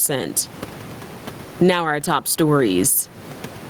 Now, our top stories.